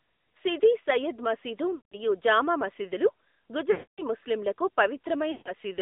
సిదీ సయ్యద్ మసీదు మరియు జామా మసీదులు గుజరాతీ ముస్లింలకు పవిత్రమైన మసీదులు.